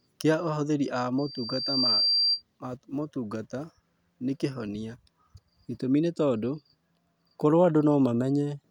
kĩa ahũthĩri a motungata ma, a motungata, nĩkĩhonia. Gĩtũmi nĩtondũ, korwo andũ no mamenye